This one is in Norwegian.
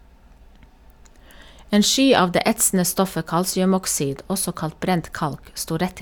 En sky av det etsende stoffet kalsiumoksid, også kalt brent kalk, sto rett